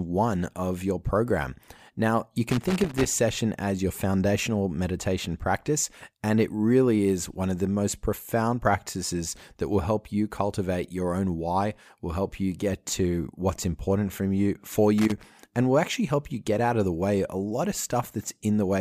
one of your program. Now, you can think of this session as your foundational meditation practice, and it really is one of the most profound practices that will help you cultivate your own why, will help you get to what's important from you for you, and will actually help you get out of the way a lot of stuff that's in the way